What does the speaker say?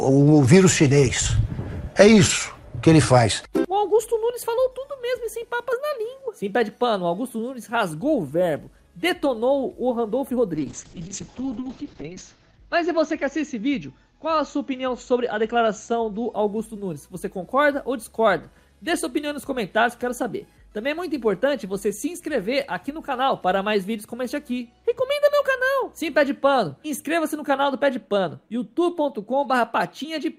o vírus chinês. É isso que ele faz. O Augusto Nunes falou tudo mesmo e sem papas na língua. Sem pé de pano, o Augusto Nunes rasgou o verbo, detonou o Randolfo Rodrigues e disse tudo o que pensa. Mas e você que assiste esse vídeo? Qual a sua opinião sobre a declaração do Augusto Nunes? Você concorda ou discorda? Dê sua opinião nos comentários, quero saber. Também é muito importante você se inscrever aqui no canal para mais vídeos como este aqui. Recomenda meu canal! Sim, Pé de Pano! Inscreva-se no canal do Pé de Pano, youtube.com patinha de